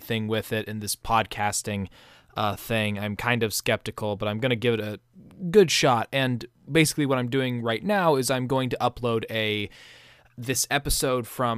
anything with it in this podcasting uh, thing. I'm kind of skeptical, but I'm going to give it a good shot. And basically, what I'm doing right now is I'm going to upload a this episode from